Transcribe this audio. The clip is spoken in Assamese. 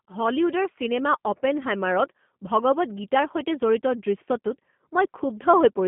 হলিউডৰ চিনেমা অপেনহাইমাৰত ভগৱত গীতাৰ সৈতে জড়িত দৃশ্যটোত মই ক্ষুব্ধ হৈ